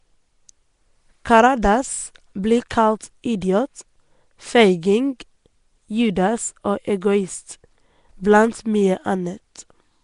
Karadas blir kalt idiot, feiging, judas og egoist - blant mye annet.